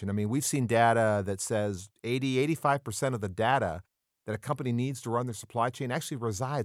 I mean, we've seen data that says 80, 85% of the data that a company needs to run their supply chain actually resides